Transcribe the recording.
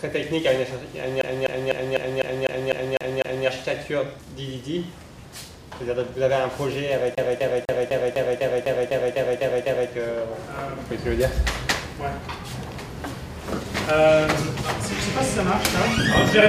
très technique à une, architecture DDD C'est-à-dire vous avez un projet avec, euh, euh, tu veux dire Ouais. Euh, je sais pas si ça marche, hein. je vais